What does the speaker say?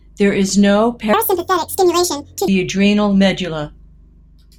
There is no parasympathetic stimulation to the adrenal medulla.